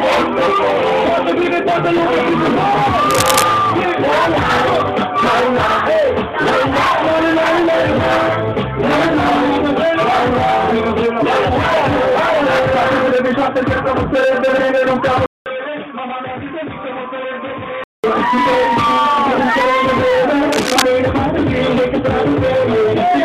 Toată bine, toată lumea deixar pra você beber um carro bebê Mamá minha vida, eu vou ter bebê Maneira mais linda que quero beber